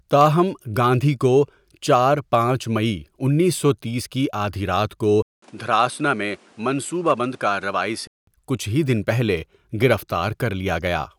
تاہم، گاندھی کو چار ۔ پانچ مئی انیس سو تیس کی آدھی رات کو، دھراسنا میں منصوبہ بند کارروائی سے کچھ ہی دن پہلے، گرفتار کر لیا گیا۔